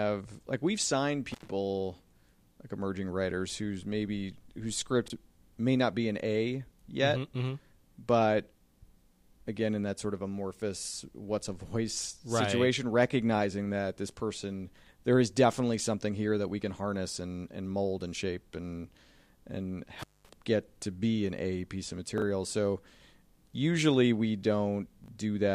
have like we've signed people like emerging writers who's maybe whose script may not be an A yet, mm-hmm, mm-hmm. but again in that sort of amorphous what's a voice right. situation recognizing that this person there is definitely something here that we can harness and, and mold and shape and and help get to be an A piece of material. So usually we don't do